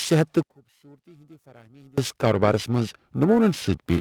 صحت تہٕ خوبصوٗرتی ہٕنٛدِ فرٲہمی ہٕنٛدِس کاربارس منٛز نموٗنن سۭتۍ